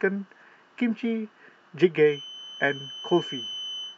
Chicken Kimchi Jjigae and Kulfi